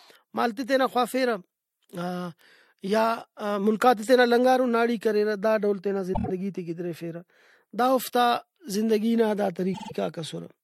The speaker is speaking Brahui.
مالتے تینا خوافیرہ ہا یا مُلکاتے تینا لنگارؤ ناڑی کریرہ دا ڈول تینا زندگی تے گدریفیرہ دا اوفتا زندگی نا دا طریقہ آک اسرہ۔